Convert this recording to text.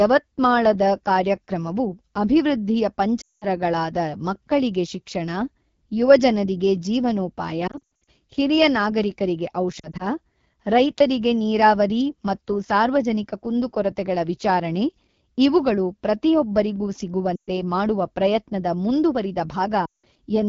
ಯವತ್ಮಾಳದ ಕಾರ್ಯಕ್ರಮವು ಅಭಿವೃದ್ಧಿಯ ಪಂಚಧರಗಳಾದ ಮಕ್ಕಳಿಗೆ ಶಿಕ್ಷಣ, ಯುವಜನರಿಗೆ ಜೀವನೋಪಾಯ, ಹಿರಿಯ ನಾಗರಿಕರಿಗೆ ಔಷಧ, ರೈತರಿಗೆ ನೀರಾವರಿ ಮತ್ತು ಸಾರ್ವಜನಿಕ ಕುಂದುಕೊರತೆಗಳ ವಿಚಾರಣೆ ಇವುಗಳು ಪ್ರತಿಯೊಬ್ಬರಿಗೂ ಸಿಗುವಂತೆ ಮಾಡುವ ಪ್ರಯತ್ನದ ಮುಂದುವರಿದ ಭಾಗ